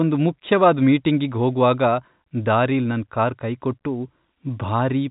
ಒಂದ್ ಮುಖ್ಯವಾದ್ ಮೀಟಿಂಗಿಗ್ ಹೋಗ್ವಾಗ ದಾರಿಲ್ ನನ್ ಕಾರ್ ಕೈಕೊಟ್ಟು ಭಾರೀ